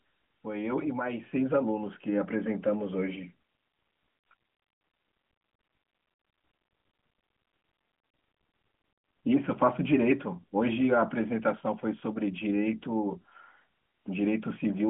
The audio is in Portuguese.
Foi eu e mais seis alunos que apresentamos hoje. Isso, eu faço direito. Hoje a apresentação foi sobre direito, Direito Civil